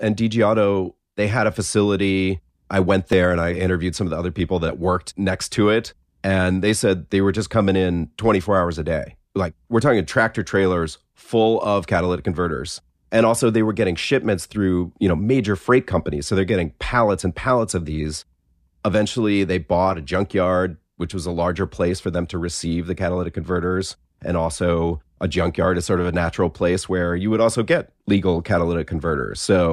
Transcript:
and DG Auto, they had a facility. I went there and I interviewed some of the other people that worked next to it. And they said they were just coming in 24 hours a day. Like we're talking tractor trailers full of catalytic converters. And also they were getting shipments through, you know, major freight companies. So they're getting pallets and pallets of these. Eventually they bought a junkyard, which was a larger place for them to receive the catalytic converters and also a junkyard is sort of a natural place where you would also get legal catalytic converters. So